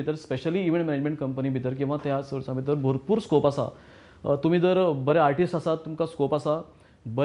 भितर specially event management company भितर किंवा त्या सोर्सां भितर भरपूर स्कोप आसा तुमी जर बरे आर्टिस्ट आसात तुमकां स्कोप आसा